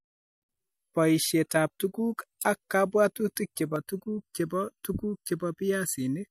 Poisyetap tuguuk ak kabwaatutik che po tuguuk che po tuguuk che po piasinik.